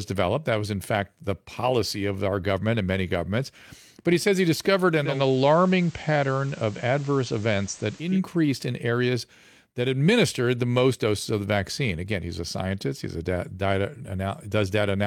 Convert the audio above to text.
developed. That was, in fact, the policy of our government and many governments. But he says he discovered an alarming pattern of adverse events that increased in areas that administered the most doses of the vaccine. Again, he's a scientist. He's a da- data anal- does data